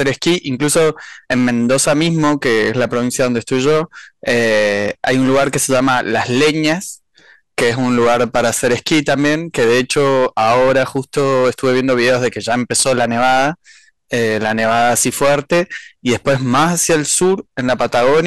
esquí. Incluso en Mendoza mismo, que es la provincia donde estoy yo, eh, hay un lugar que se llama Las Leñas, que es un lugar para hacer esquí también, que de hecho ahora justo estuve viendo videos de que ya empezó la nevada. eh, la nevada así fuerte, y después más hacia el sur, en la Patagonia,